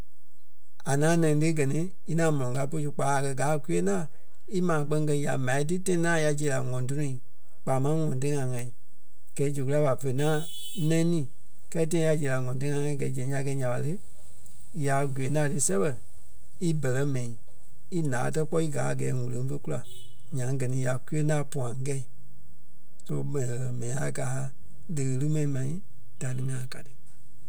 A ŋaŋ nɛŋ ti gɛ ni iŋaŋ mɔlɔŋ kao pú zu kpaa a kɛ̀ gáa a kwiyeŋ laa ímaa kpɛŋ kɛ ya m̀á ti tãi ŋaŋ ya zee la ŋɔŋ tùnuu kpaa máŋ ŋɔŋ téɣa ŋa. Gɛɛ zu kula ɓa ve ŋaŋ nɛŋ-ní kɛɛ tãi a zee la ŋɔŋ ti gɛɛ zɛŋ ya gɛi nya ɓa le, ya gwiyeŋ laa ti sɛbɛ í bɛlɛ mɛi í ǹá tɛ̀ kpɔ́ í gaa a gɛɛ ŋ̀úleŋ fé kula. Nyaŋ gɛ ni ya kwiyeŋ laa puaŋ kɛi. So mɛni mɛni ŋai gaa di ɣili mɛni mai da ní ŋai ka ti.